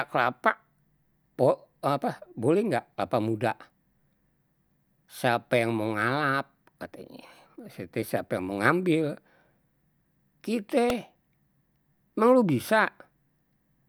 kelapa, pok, apa, boleh enggak apa kelapa muda, siape yang mau ngalap katenye, sape siape yang mau ngambil, kite, emang lo bisa,